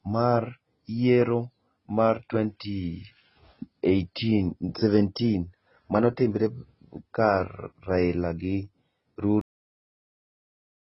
mar yiero mar twenty eighteen seventeen mano timre kar Raila gi Ruto.